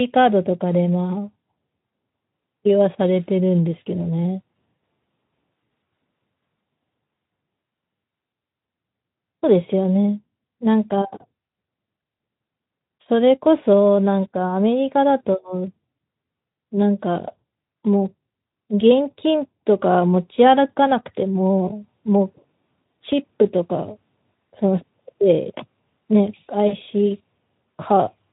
カードとかでまあ、普及はされてるんですけどね。そうですよね。なんか、それこそ、なんかアメリカだと、なんか、もう、現金とか持ち歩かなくても、もう、チップとか、その、でね、IC か、